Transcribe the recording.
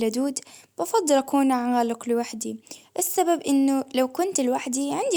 اللدود، أفضل أكون عالق لوحدي، السبب إنه لو كنت لوحدي عندي